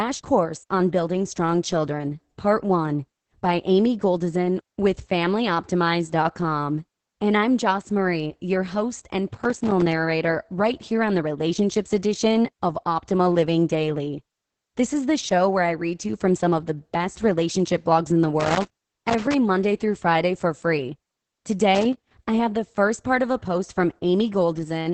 Course on Building Strong Children, Part 1 by Amy Goldison with FamilyOptimize.com. And I'm Joss Marie, your host and personal narrator, right here on the Relationships edition of Optimal Living Daily. This is the show where I read to you from some of the best relationship blogs in the world every Monday through Friday for free. Today, I have the first part of a post from Amy Goldison